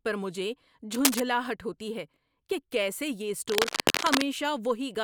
پر مجھے جھنجھلاہٹ ہوتی ہے کہ کیسے یہ اسٹور ہمیشہ وہی